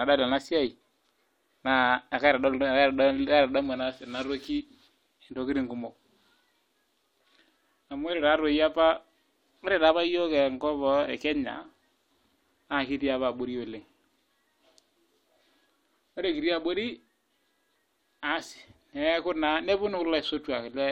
tanadol enasia na kaitadamu nkolongi natoki ntokitin kumok au ore apa iyook enkop ekenya na ekitii apa oleng ore kitii abori oleng